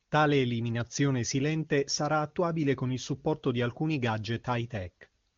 Tale eliminazione silente sarà attuabile con il supporto di alcuni gadget hi-tech.